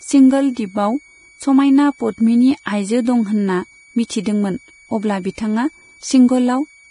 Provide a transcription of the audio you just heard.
सिंघल दिपयाव समाइना पद्मिनि आइजो दं होनना मिथिदोंमोन, अब्ला बिथांआ सिंघलयाव